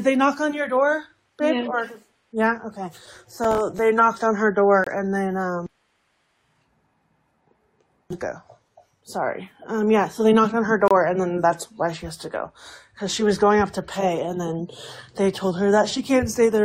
they knock on your door, babe? Yeah. Or yeah, okay. So they knocked on her door, and then um, go. Sorry. Um, yeah. So they knocked on her door, and then that's why she has to go because she was going up to pay, and then they told her that she can't stay there